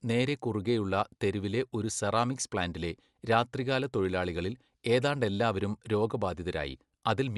നേരെ കുറുകെയുള്ള തെരുവിലെ ഒരു സെറാമിക്സ് പ്ലാന്റിലെ രാത്രികാല തൊഴിലാളികളിൽ ഏതാണ്ടെല്ലാവരും രോഗബാധിതരായി, അതിൽ